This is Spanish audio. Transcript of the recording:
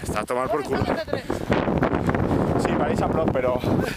está a tomar por culo. Sí, parís a pero